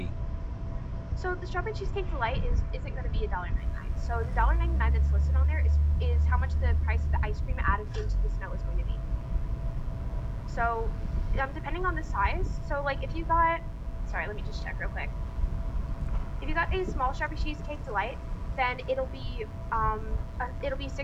be? So the strawberry cheesecake delight is isn't going to be a dollar ninety nine. So the dollar ninety nine that's listed on there is is how much the price of the ice cream added into the snow is going to be. So um, depending on the size. So like if you got, sorry, let me just check real quick. If you got a small strawberry cheesecake delight, then it'll be um, a, uh, it'll be six